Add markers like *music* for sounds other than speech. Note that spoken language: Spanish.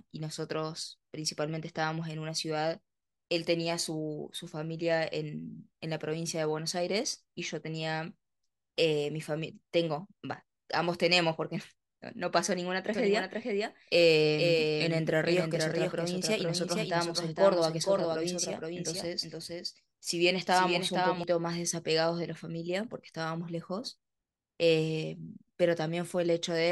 y nosotros principalmente estábamos en una ciudad. Él tenía su, su familia en, en la provincia de Buenos Aires y yo tenía eh, mi familia, tengo, va, ambos tenemos porque *laughs* no pasó ninguna tragedia, eh, en Entre Ríos, que es otra provincia, y nosotros estábamos en Córdoba, que es otra provincia, entonces, si bien estábamos un poquito más desapegados de la familia, porque estábamos lejos, eh, pero también fue el hecho de,